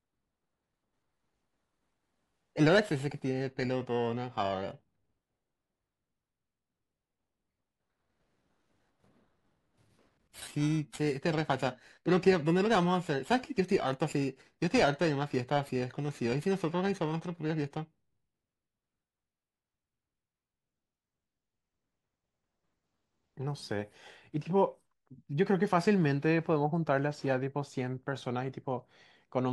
El Orax es ese que tiene pelo todo naranjado, ¿verdad? Sí, che, este es re facha. Pero que, ¿dónde lo que vamos a hacer? ¿Sabes que Yo estoy harto así. Yo estoy harto de ir a una fiesta así de desconocidos. ¿Y si nosotros organizamos nuestra propia fiesta? No sé. Y tipo, yo creo que fácilmente podemos juntarle así a tipo 100 personas y tipo, con un